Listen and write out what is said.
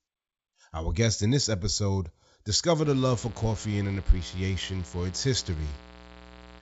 Our guest in this episode discovered a love for coffee and an appreciation for its history.